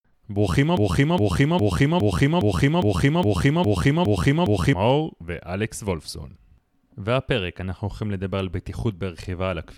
ברוכים זחמאור ואלכס וולפסון. והפרק אנחנו הולכים לדבר על בטיחות ברכיבה על